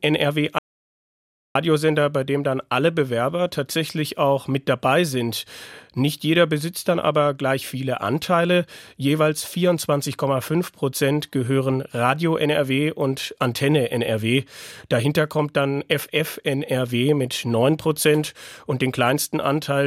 NRW Radiosender, bei dem dann alle Bewerber tatsächlich auch mit dabei sind. Nicht jeder besitzt dann aber gleich viele Anteile. Jeweils 24,5 Prozent gehören Radio NRW und Antenne NRW. Dahinter kommt dann FF NRW mit 9 Prozent und den kleinsten Anteil,